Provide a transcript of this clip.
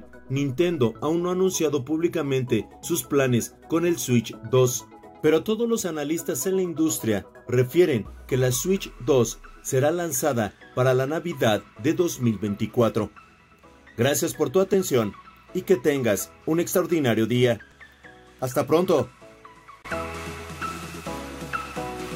Nintendo aún no ha anunciado públicamente sus planes con el Switch 2, pero todos los analistas en la industria refieren que la Switch 2 será lanzada para la Navidad de 2024. Gracias por tu atención y que tengas un extraordinario día. Hasta pronto.